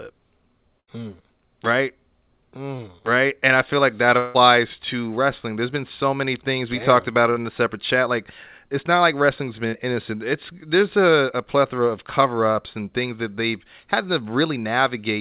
Mm. Right? Mm. Right? And I feel like that applies to wrestling. There's been so many things we talked about it in a separate chat. Like it's not like wrestling's been innocent. It's there's a, a plethora of cover ups and things that they've had to really navigate